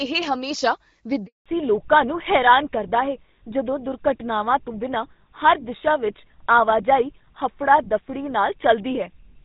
ਇਹ ਹਮੇਸ਼ਾ ਵਿਦੇਸੀ ਲੋਕਾਂ ਨੂੰ ਹੈਰਾਨ ਕਰਦਾ ਹੈ ਜਦੋਂ ਦੁਰਘਟਨਾਵਾਂ ਤੋਂ ਬਿਨਾਂ ਹਰ ਦਿਸ਼ਾ ਵਿੱਚ ਆਵਾਜਾਈ ਹਫੜਾ ਦਫੜੀ ਨਾਲ ਚੱਲਦੀ ਹੈ